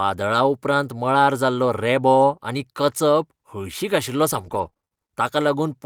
वादळा उपरांत मळार जाल्लो रेबो आनी कचप हळशिक आशिल्लो सामको, ताका लागून